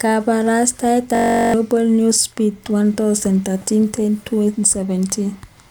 Kabarastaosyek Global Newsbeat 1000 31.10.2017